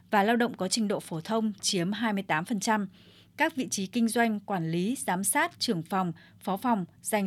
và lao động có trình độ phổ thông chiếm 28% các vị trí kinh doanh, quản lý, giám sát, trưởng phòng, phó phòng dành